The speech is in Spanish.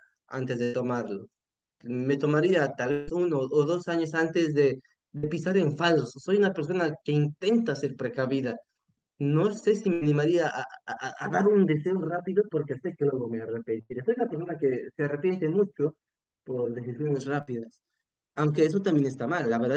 antes de tomarlo. Me tomaría tal uno o dos años antes de, de pisar en falso. Soy una persona que intenta ser precavida. No sé si me animaría a, a- a dar un deseo rápido porque sé que luego me arrepentiré. Soy una persona que se arrepiente mucho por decisiones rápidas. Aunque eso también está mal. La verdad